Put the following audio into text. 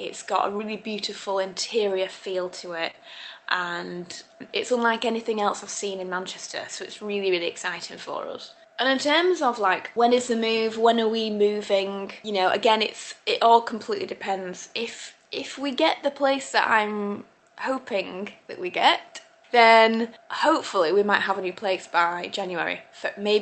it's got a really beautiful interior feel to it and it's unlike anything else I've seen in Manchester so it's really really exciting for us and in terms of like when is the move, when are we moving, you know, again it's it all completely depends. If if we get the place that I'm hoping that we get, then hopefully we might have a new place by January, maybe